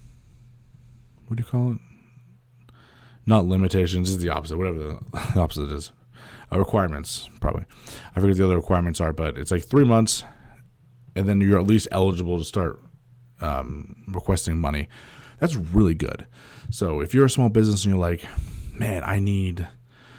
what do you call it not limitations is the opposite whatever the opposite is uh, requirements probably i forget the other requirements are but it's like three months and then you're at least eligible to start um, requesting money that's really good so if you're a small business and you're like man i need